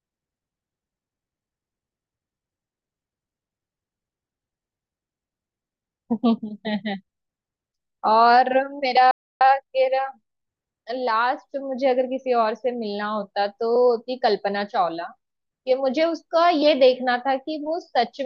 और मेरा मेरा लास्ट मुझे अगर किसी और से मिलना होता तो होती कल्पना चावला कि मुझे उसका ये देखना था कि वो सच